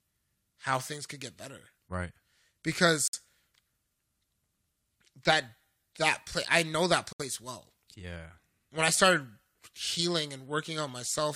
how things could get better. Right. Because that that place I know that place well. Yeah. When I started healing and working on myself